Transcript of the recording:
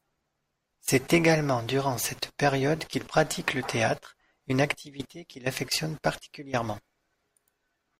C’est également durant cette période qu’il pratique le théâtre, une activité qu’il affectionne particulièrement.